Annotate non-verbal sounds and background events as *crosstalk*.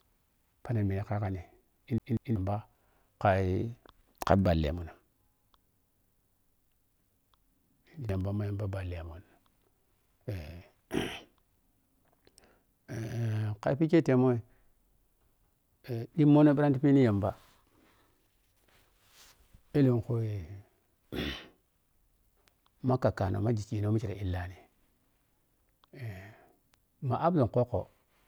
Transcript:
Phanang ni ɗhi ka yhaggai inda, yanba kya ka bhallemun tamba ma yamba ɓhallemun *noise* eh ka bhikyei temun eh ɗimmonoh phirag ti phini yamba ɛlɛkui *noise* mɔ kakano ma ghikkhino mikye ta illani eh ma amm no khulekho